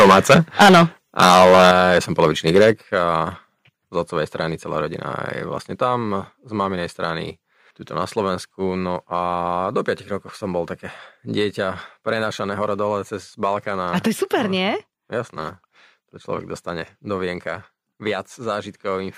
domáce. Áno ale som polovičný Grek a z otcovej strany celá rodina je vlastne tam, z maminej strany tuto na Slovensku. No a do 5 rokov som bol také dieťa prenašané hore dole cez Balkán. A to je super, no, nie? Jasné. To človek dostane do vienka viac zážitkov,